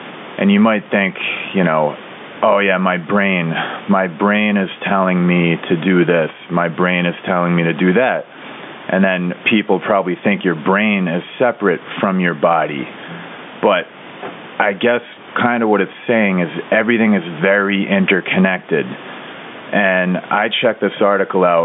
And you might think, you know, oh yeah, my brain, my brain is telling me to do this, my brain is telling me to do that. And then people probably think your brain is separate from your body. But I guess kind of what it's saying is everything is very interconnected. And I checked this article out,